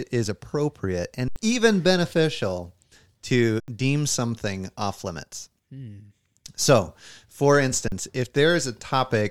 is appropriate and even beneficial to deem something off limits. Hmm. So, for instance, if there is a topic